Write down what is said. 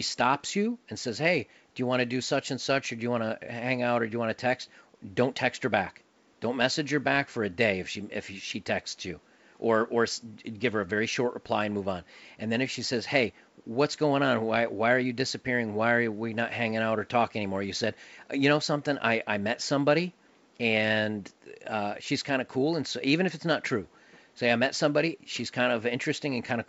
stops you and says, hey, do you want to do such and such, or do you want to hang out, or do you want to text? Don't text her back. Don't message her back for a day if she if she texts you or or give her a very short reply and move on. And then if she says, "Hey, what's going on? Why why are you disappearing? Why are we not hanging out or talking anymore?" You said, uh, "You know something? I I met somebody, and uh, she's kind of cool. And so even if it's not true." Say I met somebody, she's kind of interesting and kind of